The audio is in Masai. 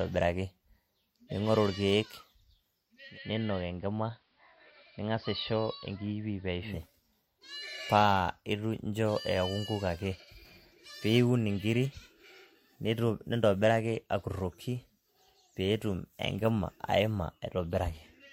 aitobiraki. Ning'oru irkeek niinok enkima, ning'asa aisho enkiipiip eishunye, pa incho eeku nkuk ake. Piun inkiri, nintobiraki akurroki, petum enkima aima aitobiraki.